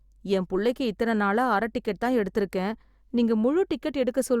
எம்புள்ளைக்கு இத்தன நாளா அரை டிக்கெட்தான் எடுத்துருக்கேன்... நீங்க முழு டிக்கெட் எடுக்க